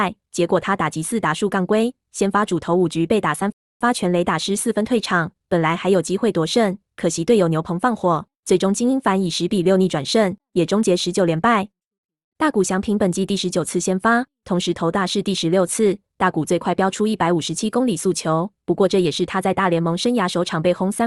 结果他打级四打数杠归，先发主投五局被打三发全垒打失四分退场。本来还有机会夺胜，可惜队友牛棚放火，最终精英反以十比六逆转胜，也终结十九连败。大谷翔平本季第十九次先发，同时投大是第十六次。大谷最快飙出一百五十七公里速球，不过这也是他在大联盟生涯首场被轰三